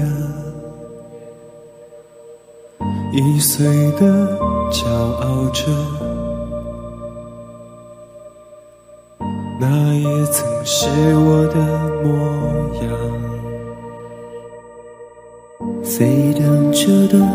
易碎的骄傲着，那也曾是我的模样，沸腾着的，